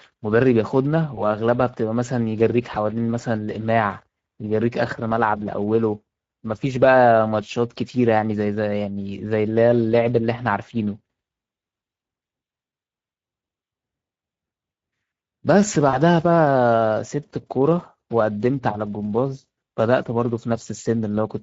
المدرب ياخدنا وأغلبها بتبقى مثلا يجريك حوالين مثلا الإماع يجريك آخر ملعب لأوله مفيش بقى ماتشات كتيرة يعني زي زي يعني زي اللي هي اللعب اللي احنا عارفينه بس بعدها بقى سبت الكورة وقدمت على الجمباز بدأت برضو في نفس السن اللي هو